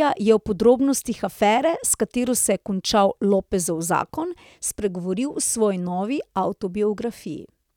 je o podrobnostih afere, s katero se je končal Lopezov zakon, spregovoril v svoji novi avtobiografiji.